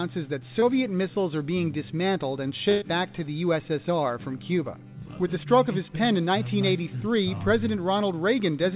announces that Soviet missiles are being dismantled and shipped back to the USSR from Cuba. With the stroke of his pen in 1983, President Ronald Reagan